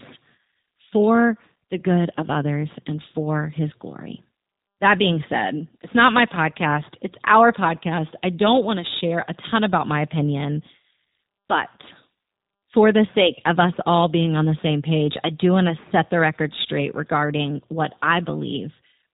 for the good of others and for His glory. That being said, it's not my podcast, it's our podcast. I don't want to share a ton about my opinion, but for the sake of us all being on the same page, I do want to set the record straight regarding what I believe